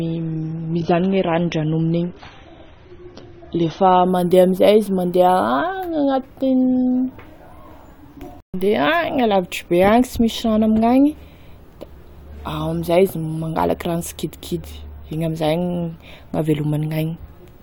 mi mizanogny e rano nondranominy igny lefa mandeha amizay izy mandeha agny agnatinigny ndea agny à lavitra be agny sy misy rano amignagny ao amin'izay izy mangalaky rano sikidikidy, igny amizay hahavelomany gn'ainy.